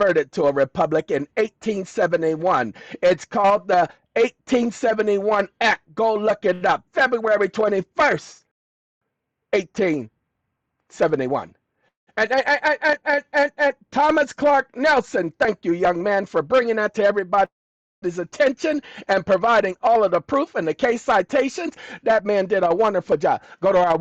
to a republic in 1871. It's called the 1871 Act. Go look it up. February 21st, 1871. And, and, and, and, and, Thomas Clark Nelson, thank you, young man, for bringing that to everybody's attention and providing all of the proof and the case citations. That man did a wonderful job. Go to our